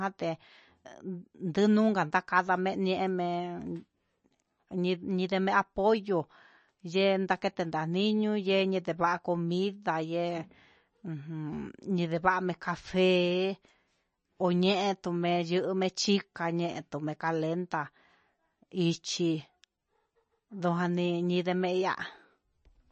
nrojaté ndununka ndankada menié en men ni nidini'a pollo yenda ndiken nami'í, minu nike ndegua comida ye'e ujun nindevame cafe oñe'e tume yuu mexika ñe'e tume kenda ichi ndoaneñi ideme ihá.